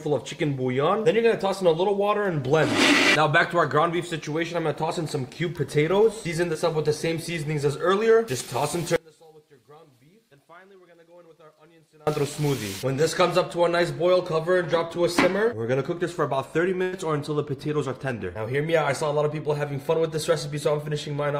of chicken bouillon. Then you're gonna toss in a little water and blend. Now back to our ground beef situation, I'm gonna toss in some cubed potatoes. Season this up with the same seasonings as earlier. Just toss and turn cilantro smoothie. When this comes up to a nice boil, cover and drop to a simmer. We're gonna cook this for about 30 minutes or until the potatoes are tender. Now hear me out, I saw a lot of people having fun with this recipe, so I'm finishing mine